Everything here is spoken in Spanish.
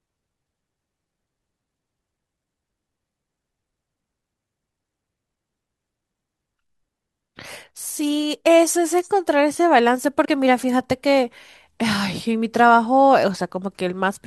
Sí, eso es encontrar ese balance, porque mira, fíjate que ay, en mi trabajo, o sea, como que el más